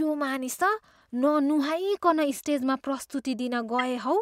त्यो मानिस त ननुहाइकन स्टेजमा प्रस्तुति दिन गए हौ।